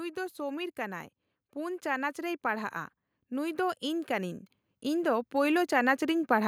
ᱫᱚ ᱥᱚᱢᱤᱨ ᱠᱟᱱᱟᱭ᱾ᱯᱳᱱ ᱪᱟᱱᱟᱪ ᱨᱮᱭ ᱯᱟᱲᱦᱟᱜ ᱟ᱾ ᱱᱩᱭ ᱫᱚ ᱤᱧ ᱠᱟᱱᱟ.ᱧ᱾ ᱤᱧ ᱫᱚ ᱯᱳᱭᱞᱳ ᱪᱟᱱᱟᱪ ᱨᱮᱧ ᱯᱟᱲᱦᱟᱜ